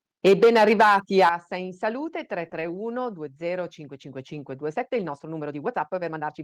E ben arrivati a Sei in Salute 331 20 555 27, il nostro numero di WhatsApp per mandarci i vostri